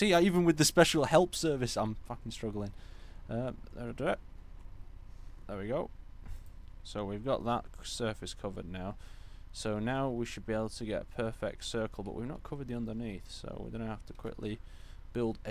see, even with the special help service, I'm fucking struggling. Uh, there we go. So we've got that surface covered now. So now we should be able to get a perfect circle, but we've not covered the underneath, so we're going to have to quickly build a